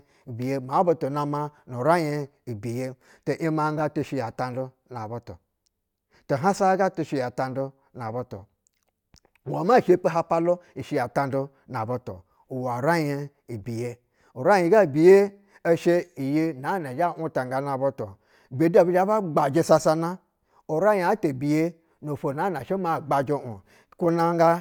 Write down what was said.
biye, maa butu nama nu raiɧ ibiye, ti, yamanga tashɛ iyi a taudu na butu, tu hasasa gaga tɛ shɛ iyi atadu na butu, uwɛ maa shepi haɧpalu ishɛ yi a taidu na butu uwɛ raiɧ ibiye. Uraiɧ ga biye ishɛ iyi nɛɛ nɛ zhɛ utangana butu bi zhɛ ba gbajɛ sasana maiɧ ta biye nofwo naa na shɛ ma gbajɛ uɧ, kuna nga